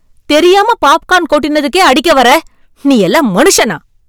தெரியாம பாப்கார்ன் கொட்டினத்துக்கே அடிக்க வர! நீ எல்லாம் மனுசனா ?